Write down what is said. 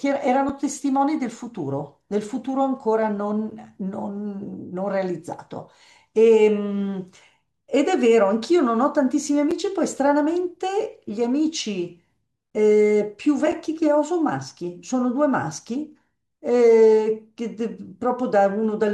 ti er- erano testimoni del futuro, del futuro ancora non, non- non realizzato. E, mh, ed è vero, anch'io non ho tantissimi amici, poi stranamente gli amici eh, più vecchi che ho sono maschi, sono due maschi, eh, che de- proprio da uno dalle